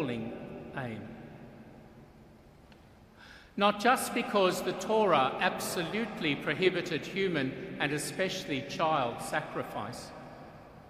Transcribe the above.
appalling aim not just because the Torah absolutely prohibited human and especially child sacrifice,